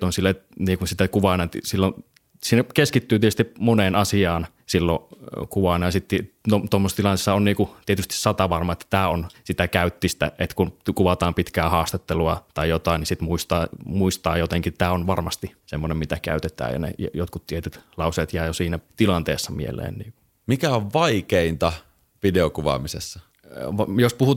on sille, niin kuin sitä kuvaa, että silloin siinä keskittyy tietysti moneen asiaan silloin kuvaana. Ja sitten no, tuommoisessa tilanteessa on niinku tietysti sata varma, että tämä on sitä käyttistä, että kun kuvataan pitkää haastattelua tai jotain, niin sitten muistaa, muistaa jotenkin, että tämä on varmasti semmoinen, mitä käytetään ja ne jotkut tietyt lauseet jää jo siinä tilanteessa mieleen. Niin. Mikä on vaikeinta videokuvaamisessa? Jos puhutaan